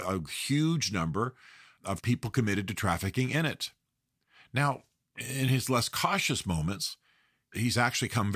a huge number of people committed to trafficking in it. Now, in his less cautious moments, he's actually come